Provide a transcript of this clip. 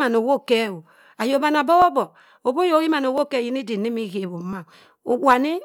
ayok iman. Owop khe yina idik nda ini ghebhum ma. Wani.